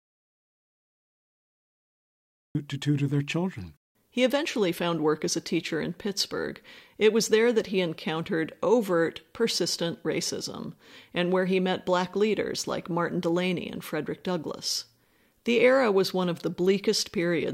to tutor their children. He eventually found work as a teacher in Pittsburgh. It was there that he encountered overt, persistent racism, and where he met black leaders like Martin Delany and Frederick Douglass. The era was one of the bleakest periods